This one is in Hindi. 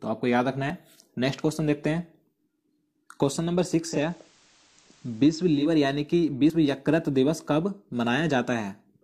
तो आपको याद रखना है नेक्स्ट क्वेश्चन देखते हैं क्वेश्चन नंबर सिक्स है विश्व लीवर यानी कि विश्व यकृत दिवस कब मनाया जाता है